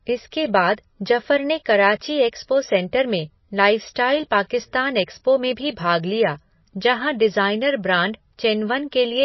इसके बाद जफर ने कराची एक्सपो सेंटर में लाइफ़स्टाइल पाकिस्तान एक्सपो में भी भाग लिया, जहाँ डिज़ाइनर ब्रांड चेनवन के लिए